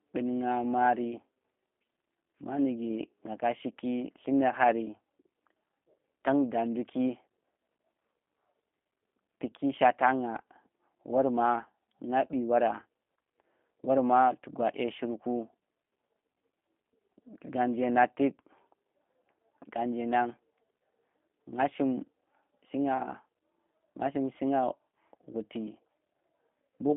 gumnga mari, manuge ngaka shiki tlunor khari, tam da nduki, tu̱ki shata nga, wor ma ngga ɓii wara, worma tu̱ gwa dye shirku, ganje nang tu̱k ganje nang nga shim shinga, nga shim shinga ghuti, mbu ghuti mbu